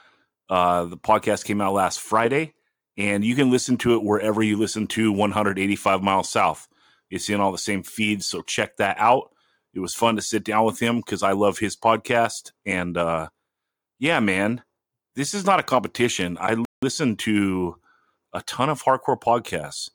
Uh, the podcast came out last Friday, and you can listen to it wherever you listen to 185 miles south. It's in all the same feeds, so check that out. It was fun to sit down with him because I love his podcast. And uh, yeah, man, this is not a competition. I listen to a ton of hardcore podcasts,